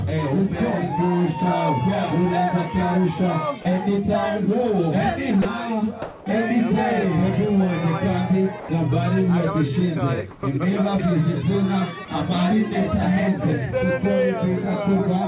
usengusha urenza karusha anytime anyhow any day everyone you trabalhando na deficiência. E mesmo a visibilidade, a barriga está rente. O corpo está curvado,